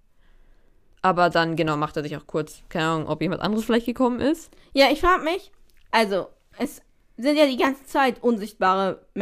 Aber dann, genau, macht er sich auch kurz, keine Ahnung, ob jemand anderes vielleicht gekommen ist. Ja, ich frag mich, also es sind ja die ganze Zeit unsichtbare